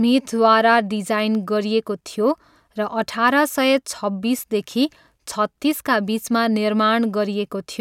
स्मिथद्वारा design गरिएको थियो र अठार सय छब्बिसदेखि छत्तिसका बिचमा निर्माण गरिएको